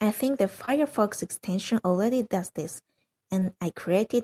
I think the Firefox extension already does this, and I created